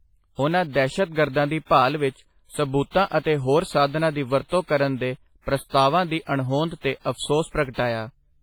ਉਨ੍ਹਾਂ ਦਹਿਸ਼ਤਗਰਦਾਂ ਦੀ ਭਾਲ ਵਿੱਚ ਸਬੂਤਾਂ ਅਤੇ ਹੋਰ ਸਾਧਨਾਂ ਦੀ ਵਰਤੋਂ ਕਰਨ ਦੇ ਪ੍ਰਸਤਾਵਾਂ ਦੀ ਅਣਹੋਂਦ 'ਤੇ ਅਫਸੋਸ ਪ੍ਰਗਟਾਇਆ।